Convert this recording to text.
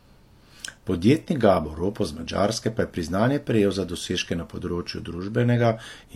Podjetnik Gabor Ropos z Madžarske pa je priznanje prejel za dosežke na področju družbenega